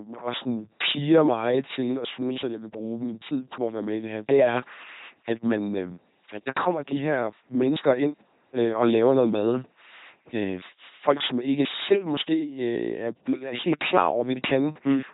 at sådan pige mig til at synes, at jeg vil bruge min tid på at være med i det her, det er, at, man, øh, at der kommer de her mennesker ind øh, og laver noget mad. Øh, folk, som ikke selv måske øh, er, er helt klar over, hvad de kan, mm.